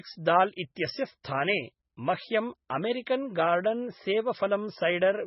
mix dal इत्यस्य स्थाने, मह्यं अमेरिकन् गार्डन् सेवफलम् सैडर्